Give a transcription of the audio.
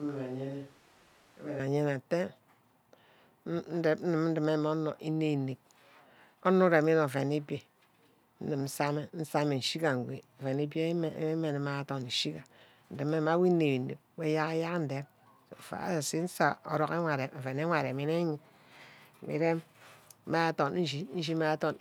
na yene, aba nna yene Nteh ndime mme onor ìnem-inem, Onor uremine oven ìbì ngum nsameh nsameh nsìgabe ímenima ke adorn ishiga, ndem mma awo inem-inem, wor eyack-eyack n̂dem, afaras nsa nsa oven wey arimne, nirem nne ke adorn nni